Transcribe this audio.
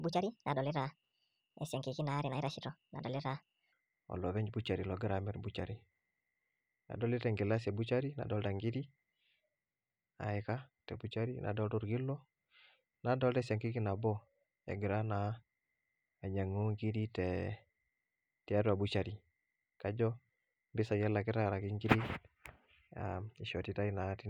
burshery nadolita esiakikin aare naaitashito, nadolita olopeny burshery Ogira amirr burshery adolita enkilassi ee burshery nadolita igirri naika , nadolita orkilo, nadolita esiankiki nabo enagira naa ainyang'u igirri tee tiatua burshery kajo ipisai elakita araki igirri eishoritae naa Tina